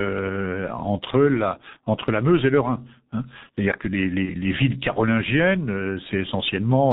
entre la entre la Meuse et le Rhin. Hein. C'est-à-dire que les, villes carolingiennes, c'est essentiellement